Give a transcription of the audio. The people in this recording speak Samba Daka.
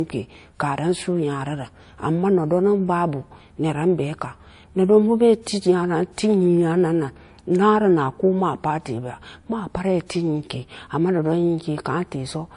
ke karan su'u nyaranen amma nedonen babu neran be'a e kan nedon be tit nya tite nan nan nya rena ku ma pat te ga ma pare ti nyi ke amma nedon nyi ke teso